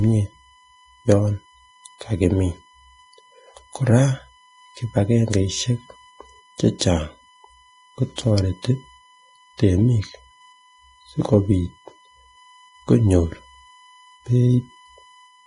komie yon kakimin. Koraa kipagengeishek chechang kotoreti temik sikopit konyor beit